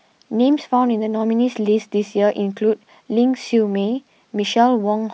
names found in the nominees' list this year include Ling Siew May Michael Wong